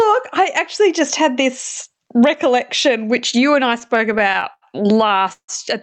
look, I actually just had this recollection which you and I spoke about last at